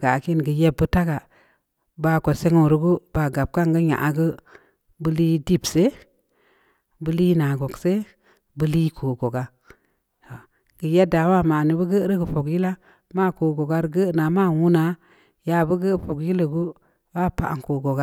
ga kən gou yabo ta ga ba kwa sii wu rugue ba gəp kan gue balii dep sa'ay bulii na gugg sa'ay bulii kukuga ha ke gadda wama nugue bu gadda wama nugue bu rugue fəgui la maka kugor gue na ma wana'a ya bugue pugui ləbu wa pa'a anku